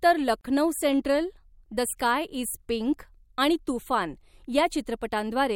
'Lucknow central', 'the sky is pink' आणि 'तूफान' या चित्रपटांद्वारे